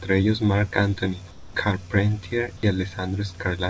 entre ellos Marc-Antoine Charpentier y Alessandro Scarlatti.